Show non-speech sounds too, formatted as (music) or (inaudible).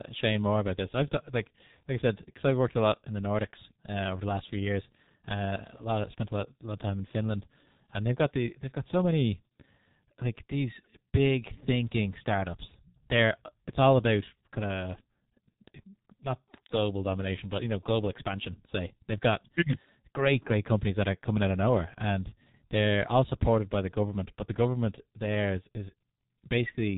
Shane more about this. I've ta- like, like I said, because I've worked a lot in the Nordics uh, over the last few years. Uh, a lot of, spent a lot, a lot of time in Finland, and they've got the they've got so many like these big thinking startups. They're it's all about kind of not global domination, but you know, global expansion. Say they've got (laughs) mm-hmm. great, great companies that are coming out of nowhere, and they're all supported by the government. But the government there is is basically